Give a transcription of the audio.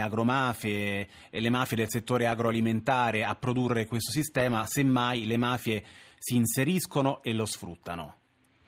agromafie e le mafie del settore agroalimentare a produrre questo sistema, semmai le mafie si inseriscono e lo sfruttano.